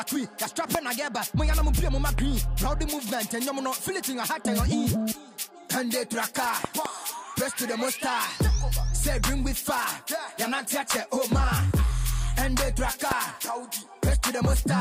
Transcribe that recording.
like we. That's strapping, I get back. Mo yana mo play on my green. Proud the movement and you are not feeling it in heart and your e. And they track the car praise to the most high. Say bring with fire. Yanantiache oh man. And the draka. Praise to the most